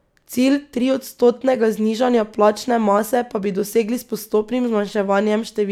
Cilj triodstotnega znižanja plačne mase pa bi dosegli s postopnim zmanjševanjem